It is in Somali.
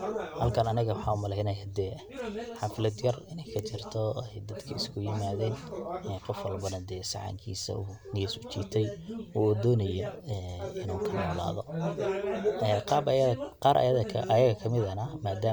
Halkan aniga waxan umaleyaa inay hadi xaflad yar inay kajirto dee dadka isku yimaaden ee qof walbona dee uu saxankiisa gees ujiitay uu donaya inuu ka noolado ee qar ayaga kamidee na maadama